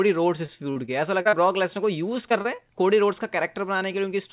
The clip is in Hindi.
रोड्स इस फ्यूड के ऐसा लग रहा है ब्रॉक लेसनर को यूज़ कर रहे हैं कोडी रोड्स का कैरेक्टर बनाने के लिए उनकी